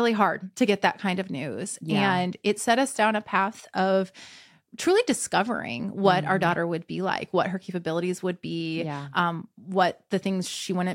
really hard to get that kind of news. Yeah. And it set us down a path of, truly discovering what mm-hmm. our daughter would be like, what her capabilities would be, yeah. um, what the things she wouldn't